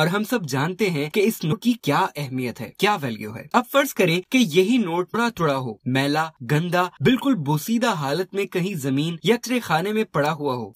और हम सब जानते हैं की इस नोट की क्या अहमियत है क्या वैल्यू है अब फर्ज करें कि यही नोट मुड़ा तुड़ा हो मैला गंदा बिल्कुल बोसीदा हालत में कहीं जमीन या कचरे खाने में पड़ा हुआ हो